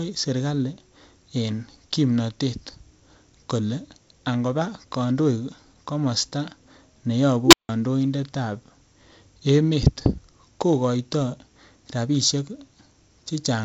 serikal en kimnotet kole angopaa kandoik komosta neyobu kandoindetab emet kokoito rapisiek chechang